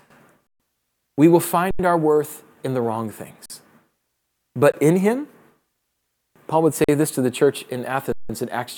We will find our worth in the wrong things. But in Him, Paul would say this to the church in Athens in Acts